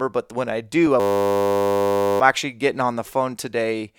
but when I do, I actually getting on the phone today